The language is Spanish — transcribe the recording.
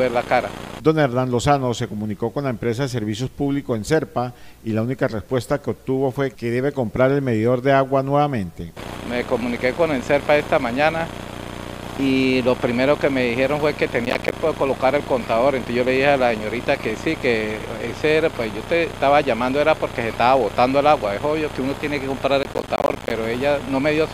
ver la cara. Don Hernán Lozano se comunicó con la empresa de servicios públicos en Serpa y la única respuesta que obtuvo fue que debe comprar el medidor de agua nuevamente. Me comuniqué con el Serpa esta mañana y lo primero que me dijeron fue que tenía que colocar el contador. Entonces yo le dije a la señorita que sí, que ese era, pues yo te estaba llamando era porque se estaba botando el agua. Es obvio que uno tiene que comprar el contador, pero ella no me dio